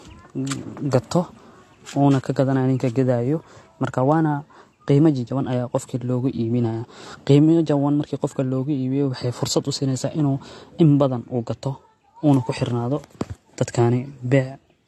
gato uuna kagadanaayo ninka gadaayo markaa waana qiima jajawan ayaa qofka loga ibinaayaa. Qiima jajawan marki qofka logo iibiyo waxaay fursad usiineysaa inuu inbadan uu gato uuna kuxirnaado dadkaaney beec,